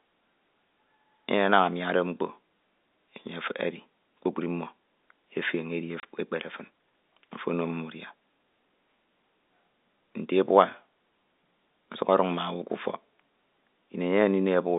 enyene naña amiade mkpo, enye efehe edi kpukpru mno efeñe edi ukpeke fin afo ono mmo udia. Nte ebua ọsukedi oku ebuu mfin siak ubua enyene